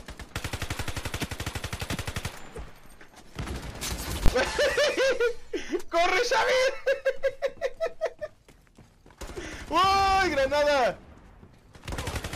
¡Corre, Xavier! ¡Uy, granada!